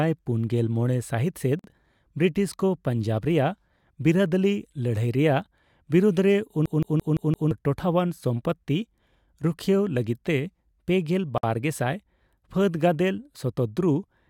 ᱯᱩᱱᱜᱮᱞ ᱢᱚᱲᱮ ᱥᱟᱹᱦᱤᱛ ᱥᱮᱫ ᱵᱨᱤᱴᱤᱥ ᱠᱚ ᱯᱟᱧᱡᱟᱵᱽ ᱨᱮᱭᱟᱜ ᱵᱤᱨᱟᱹᱫᱟᱹᱞᱤ ᱞᱟᱹᱲᱦᱟᱹᱭ ᱨᱮᱭᱟᱜ ᱵᱤᱨᱩᱫᱽ ᱨᱮ ᱴᱚᱴᱷᱟᱣᱟᱱ ᱥᱚᱢᱯᱚᱛᱛᱤ ᱨᱩᱠᱷᱭᱟᱹᱣ ᱞᱟᱹᱜᱤᱫᱛᱮ ᱯᱮᱜᱮᱞ ᱵᱟᱨ ᱜᱮᱥᱟᱭ ᱯᱷᱟᱹᱫ ᱜᱟᱫᱮᱞ ᱥᱚᱛᱚᱫᱨᱩ